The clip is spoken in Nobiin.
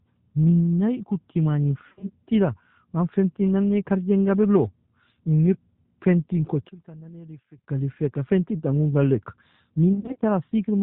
mingaie kuti magnin fentila man fenti nanne karjen gabelo, ingir fentin kuchil tananne lifekka lifekka fenti dan gon galek, mingaie tar asikir